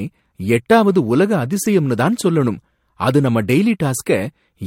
எட்டாவது உலக அதிசயம்னு தான் சொல்லணும்! அது நம்ம டெய்லி டாஸ்க்க